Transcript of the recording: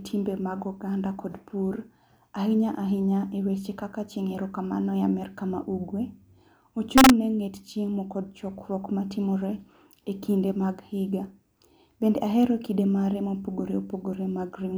timbe mag oganda kod pur ahinya ahinya e weche kaka chieng erokamano e Amerka ma ugwe. Ochung ne ng'et chiemo kod chokruok matimore ekinde mag higa, bende ahero kido mage ma opogore opogore mag